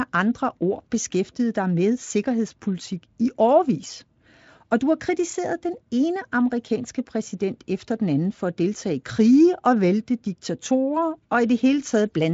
andre ord beskæftiget dig med sikkerhedspolitik i årvis. Og du har kritiseret den ene amerikanske præsident efter den anden for at deltage i krige og vælte diktatorer og i det hele taget blande